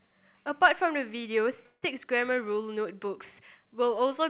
apart from the videos six Grammar Rule notebooks will also be given